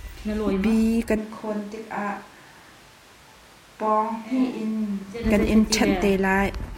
Bee kan kawn tikah pawnghnih in kan in ṭhenh te lai.